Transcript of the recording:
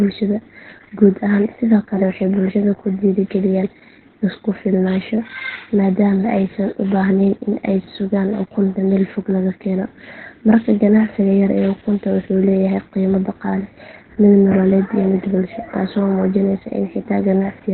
bulshada guud ahaan sidoo kale waxay bulshada ku dhiirigeliyaan isku filnaansho maadaama aysan u baahnayn in ay sugaan ukunta meel fog laga keeno markaa ganacsiga yar ee ukunta wuxuu leeyahay qiimo dhaqaale mid nololeed iyo mid bulsho taasoo muujinaysa in xitaa ganacsi